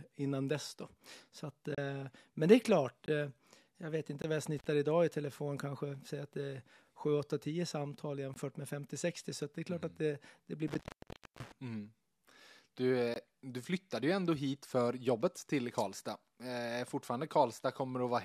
innan dess då. Så att, eh, men det är klart, eh, jag vet inte vad jag snittar idag i telefon kanske, säg att det är 7, 8, 10 samtal jämfört med 50, 60 så det är klart mm. att det, det, blir Mm. Du, eh, du flyttade ju ändå hit för jobbet till Karlstad. Eh, fortfarande Karlstad kommer att vara